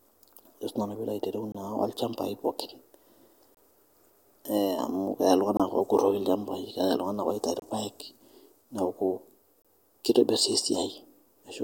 si nanu pilo aitereu naa olchambai pookin mu keatai ltunganak ookuroki lchambai keatai ltunganak oitai lpaek neaku keitibir si siai ashu